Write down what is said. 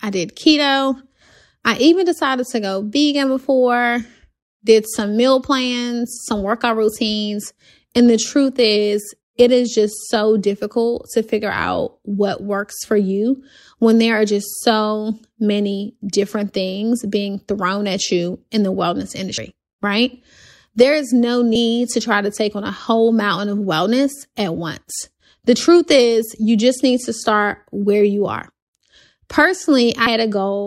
I did keto. I even decided to go vegan before, did some meal plans, some workout routines. And the truth is, it is just so difficult to figure out what works for you when there are just so many different things being thrown at you in the wellness industry, right? There is no need to try to take on a whole mountain of wellness at once. The truth is, you just need to start where you are. Personally, I had a goal